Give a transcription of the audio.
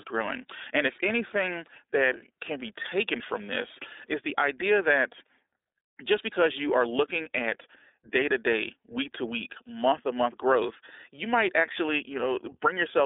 growing. And if anything that can be taken from this is the idea that just because you are looking at day to day, week to week, month to month growth, you might actually, you know, bring yourself